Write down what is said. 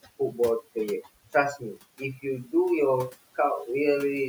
football player trust me if you do your scout really